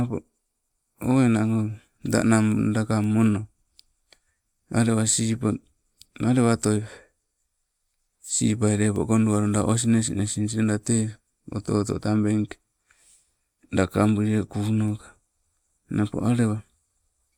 napo o enang o, da nammee dakang mono alewa sipa, alewa oto sipai lepo kadu walodo os nes nesnis loida te, oto- oto tabeng ke, lakabuie kuoka. Napo alewa